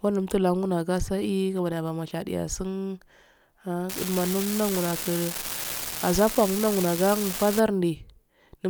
umtulagunlagasi kimaniyanmanguma shadiyasin ahh gudumanin, nunguninzafa nungina gur fazarde